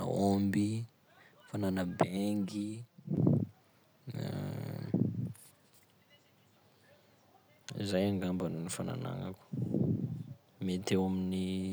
omby, fa nana baingy, zay angambany fa nanagnako, mety eo amin'ny